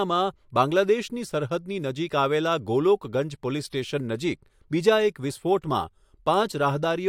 ઘટનામાં, બાંગ્લાદેશની સરહદની નજીક આવેલ ગોલોકગંજ પોલીસ સ્ટેશન નજીક બીજા એક વિસ્ફોટમાં પાંચ રાહદારીઓ